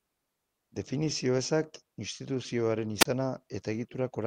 Definizio ezak instituzioaren izana eta egitura